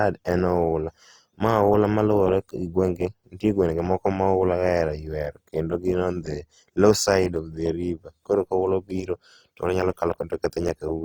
en oula, ma oula maluor e gwenge, nitie gwenge moko ma oula oero ywero kendo gin e low side of the river. Koro oula obiro tonyalo kalo kod nyathi nyaka